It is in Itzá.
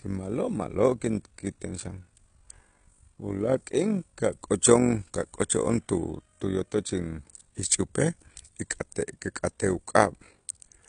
si ma'lo', ma'lo' ki- kiten xan, ulaak' k'in ka' kochon ka'cho'on tu- tuyotoch in ixch'upej kik'atej kik'atej uk'ab'